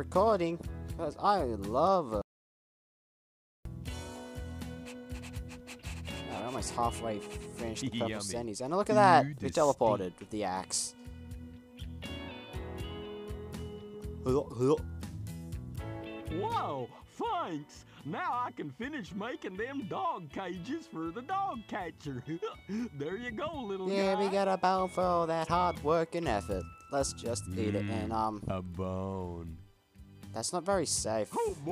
recording, because I love Yeah, we're almost halfway finished the purple Zennies. And look at that! We teleported with the axe. Whoa, thanks! Now I can finish making them dog cages for the dog catcher. there you go, little yeah, guy. Yeah, we got a bone for all that hard work and effort. Let's just mm, eat it and, mm, um... A bone. That's not very safe. Oh